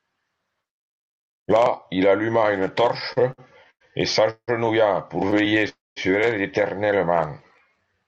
Là il alluma une torche et s'agenouilla pour veiller sur elle éternellement.